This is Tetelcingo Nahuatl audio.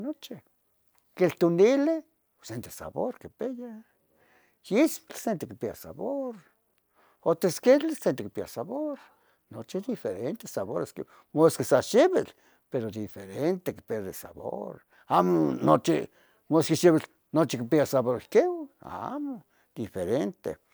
nochi, quiltonilin osente sabor quipia, yixuatl yenti quipia sabor, otosquilitl yenti quipia sabor. Nochi diferentes sabores qui, mosqui so xivitl pero diferente quipia de sabor. Amo nochi masqui xovitl nochi quipia sabor queo, amo diferente.